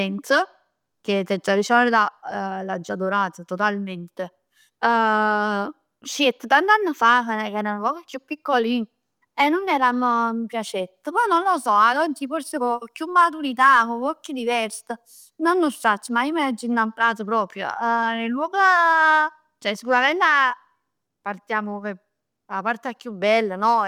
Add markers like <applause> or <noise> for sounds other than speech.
Firenze che t'aggia dicere 'a verità l'aggio adorata, totalment. <hesitation> C' jett tant'anni fa ca er nu poc chiù piccolin e nun era che nun m' piacett, però non lo so, ad oggi forse cu chiù maturità, cu uocchj divers, nun 'o sacc, ma io m'aggia innammorato proprj. I luoghi <hesitation> ceh sicuramente 'a, partiamo cu 'a part chiù bella,